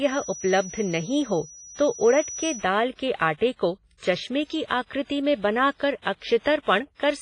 यह उपलब्ध नहीं हो तो उड़द के दाल के आटे को चश्मे की आकृति में बनाकर अक्षितर्पण कर